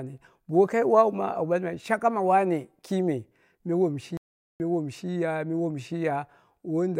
madala bo woka wauma au ɓalmai shaka ma wane kin me wom shiya, me wom shi ya wando